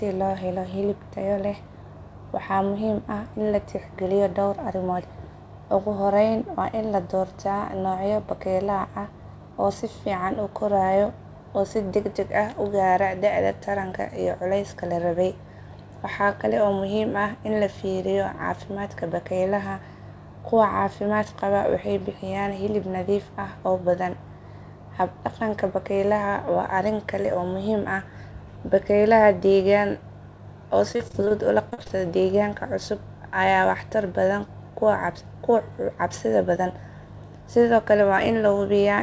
si loo helo hilib taya leh waxa muhiim ah in la tix geliyo door arimood, ogu horeyn waa in la doorta nocyada bakeylaha oo si fican ukorayo oo si degdeg ah u gaaro da'ada taranka iyo culeyska larabay, waxakale oo muhiim ah in lafiiriyo caafimaadka bakeylaha, kuwa caafimaadka qaba waxay bixiyaan hilib nadiif ah oo badan, hab dhaqanka bakeylaha waa arin kale oo muhiim ah, bakeylaha deeggan oo si fudud ola qabsade, deegganka cusub aya wax tar badan kuwa cabsi badan, sidokale waa in la hubiya